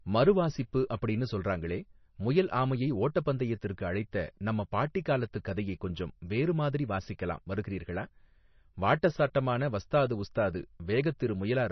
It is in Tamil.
மறுவாசிப்பு அப்படீன்னு சொல்றாங்களே முயல் ஆமையை ஓட்டப் பந்தயத்திற்கு அழைத்த நம்ம பாட்டி காலத்துக் கதையைக் கொஞ்சம் வேறு மாதிரி வாசிக்கலாம் வருகிறீர்களா வாட்ட சாட்டமான வஸ்தாது உஸ்தாது வேகத் திரு முயலார்